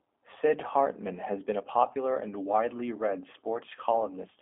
Sid Hartman has been a popular and widely read sports columnist